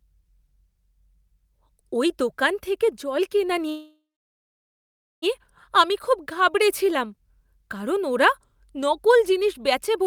ওই দোকান থেকে জল কেনা নিয়ে আমি খুব ঘাবড়েছিলাম কারণ ওরা নকল জিনিস বেচে